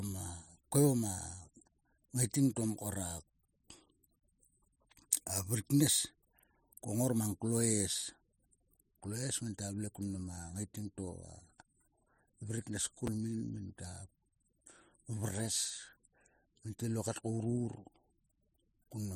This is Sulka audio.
a kuoma ngaiting to mkor a. a vrik ngnes. Ko ongor mang kloes. Kloes nginta vle kun mnam a ngaiting to a vrik ngnes tkol min nginta vres. Minte lokat kourur kun mang